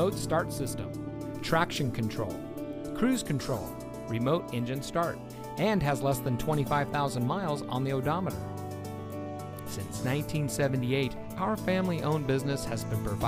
start system, traction control, cruise control, remote engine start, and has less than 25,000 miles on the odometer. Since 1978, our family owned business has been providing